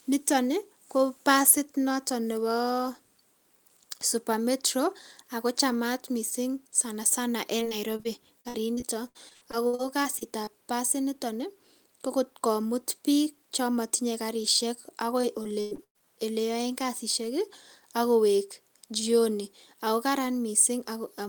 Niton ko basit noton nebo super metro ako chamat mising sana sana en nairobi kariniton akoo kasiitab basiniton ko kot komut biik chomotinye karishek akoii eleyoen kasishek akowek jioni, akoo Karan mising